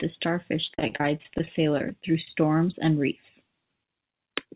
the starfish that guides the sailor "through storms and reefs".